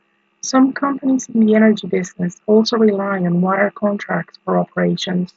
Some companies in the energy business also rely on water contracts for operations.